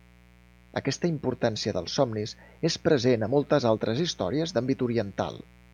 Aquesta importància dels somnis és present a moltes altres històries d'àmbit oriental.